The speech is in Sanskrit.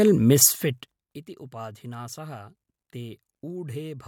मिस्फिट् इति उपाधिना सह ते ऊढे